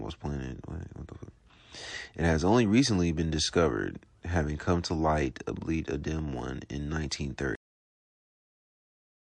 planet. It has only recently been discovered, having come to light oblique a dim one in 1930.